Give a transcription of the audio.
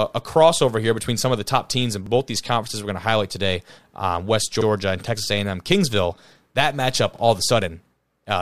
a crossover here between some of the top teams in both these conferences we're going to highlight today, um, West Georgia and Texas A&M Kingsville. That matchup, all of a sudden, uh,